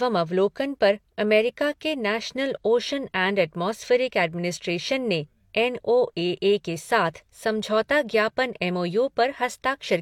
अवलोकन पर अमेरिका के national ocean and atmospheric administration ने एन ओ ए ए के साथ समझौता ज्ञापन एमओयू पर हस्ताक्षर